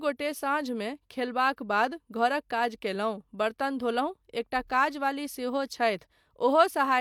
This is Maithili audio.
साँझमे खेलबाक बाद घरक काज कयलहुँ, बर्तन धोलहुँ, एकटा काजवाली सेहो छथि ओहो सहायता